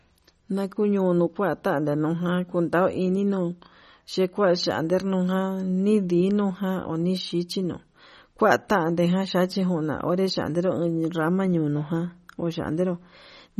Nakuñono nakuan nuyenei, nakundai inino yekuu yander nuka nidinuján nixhiñi nuu, kuatatejan yachi njuna onrechandero nindana ñunujan oya'a ndaru